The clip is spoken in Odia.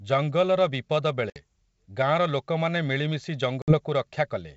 ଜଙ୍ଗଲର ବିପଦବେଳେ, ଗାଁର ଲୋକମାନେ ମିଳିମିଶି ଜଙ୍ଗଲକୁ ରକ୍ଷା କଲେ ।